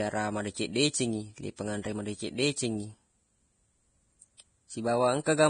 dipiara madece-decengngi ipanganrei madece-decengngi sibawa engka ga